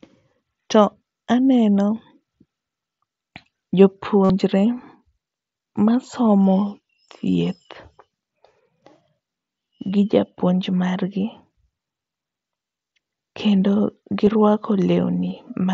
to aneno jopuonjre masomo thieth gi japuonj margi, kendo girwako lewni